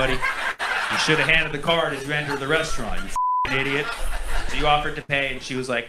buddy. You should have handed the card as you entered the restaurant, you idiot. So you offered to pay, and she was like,